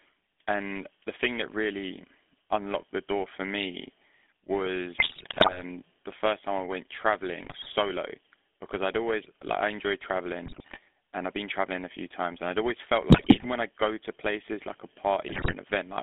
And the thing that really unlocked the door for me was um, the first time I went traveling solo because I'd always like I enjoy traveling, and I've been traveling a few times, and I'd always felt like even when I go to places like a party or an event, like, I